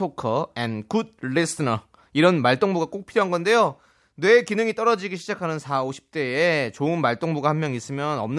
토커 앤굿 리스너 이런 말동무가 꼭 필요한 건데요. 뇌 기능이 떨어지기 시작하는 4, 50대에 좋은 말동무가 한 명 있으면 없는